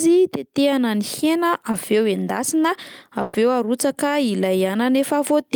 azy: tetehana ny hena avy eo endasina, avy eo arotsaka ilay anana efa